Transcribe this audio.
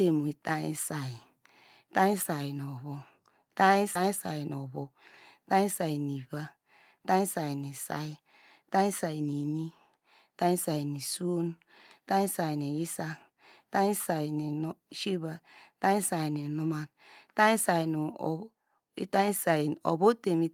mu itany sāy, itany say nu ovu, itany ivi itany sāy nu say, itany say nu ini, itany sāy nu sūwon, itany say nu